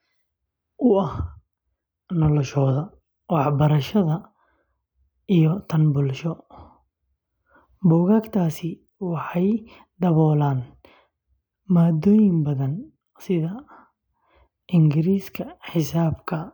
u ah noloshooda waxbarasho iyo tan bulsho. Buugaagtaasi waxay daboolaan maadooyin badan sida Ingiriis, Xisaab,